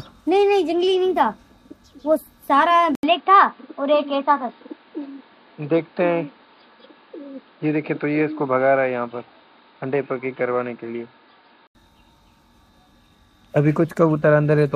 नहीं नहीं जंगली नहीं था वो सारा ब्लैक था और एक ऐसा था देखते हैं ये देखे तो ये इसको भगा रहा है यहाँ पर अंडे पकी करवाने के लिए अभी कुछ कबूतर अंदर है